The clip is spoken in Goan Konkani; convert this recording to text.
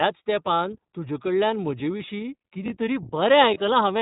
बऱ्याच तेंपान तुजेकडल्यान म्हजेविशीं कितें तरी बरें आयकलां हांवें.